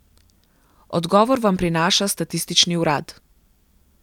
Odgovor vam prinaša statistični urad.